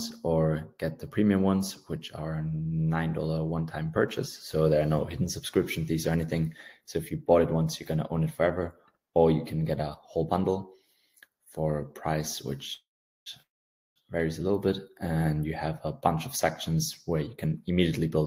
or get the premium ones, which are $9 one time purchase. So there are no hidden subscription fees or anything. So if you bought it once, you're gonna own it forever, or you can get a whole bundle for a price which varies a little bit. And you have a bunch of sections where you can immediately build